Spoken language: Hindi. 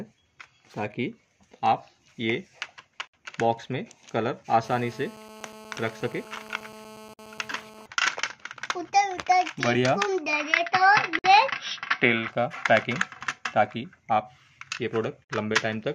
ताकि आप ये बॉक्स में कलर आसानी से रख सके उतर उतर बढ़िया स्टील तो का पैकिंग ताकि आप ये प्रोडक्ट लंबे टाइम तक